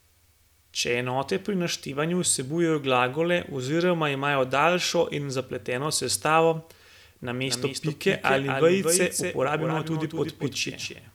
Če enote pri naštevanju vsebujejo glagole oziroma imajo daljšo in zapleteno sestavo, namesto pike ali vejice uporabimo tudi podpičje.